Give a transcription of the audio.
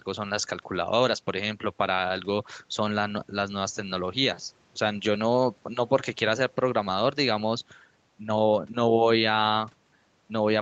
algo son las calculadoras, por ejemplo, para algo son la nu- las nuevas tecnologías. O sea, yo no, no porque quiera ser programador, digamos, no, no voy a, no voy a